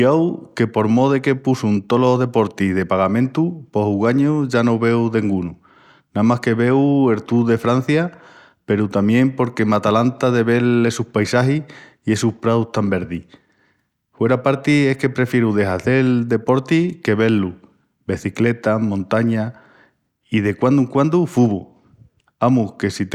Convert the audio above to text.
cudiau que por mó deque pusun tolos deportis de pagamientu pos ogañu ya no veu dengunu. Namás que veu el Tour de Francia peru tamién porque m'atalanta de vel essus paisagis i essus praus tan verdis. Hueraparti es que prefieru de hazel deporti que ve-lu: becicleta, montaña i de quandu en quandu, fubu. Amus, que si te